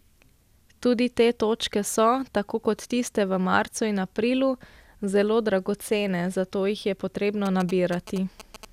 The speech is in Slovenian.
Tudi te točke so, tako kot tiste v marcu in aprilu, zelo dragocene, zato jih je potrebno nabirati.